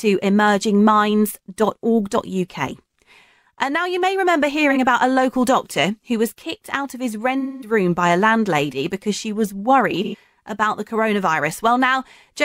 to emergingminds.org.uk. And now you may remember hearing about a local doctor who was kicked out of his rented room by a landlady because she was worried about the coronavirus. Well, now,